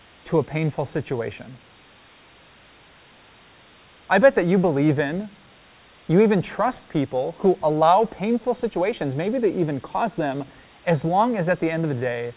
to a painful situation. I bet that you believe in, you even trust people who allow painful situations, maybe they even cause them, as long as at the end of the day